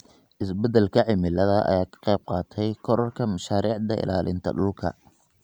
Isbeddelka cimilada ayaa ka qayb qaatay kororka mashaariicda ilaalinta dhulka.